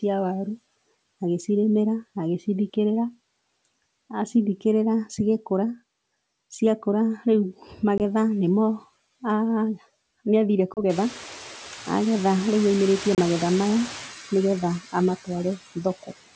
cia waru, agĩcirĩmĩra, agĩcithikĩrĩra, acithikĩrĩra cigĩkũra, ciakũra rĩu magetha nĩmo, nĩathire kũgetha, agetha rĩu aumĩrĩtie magetha maya nĩgetha amatware thoko.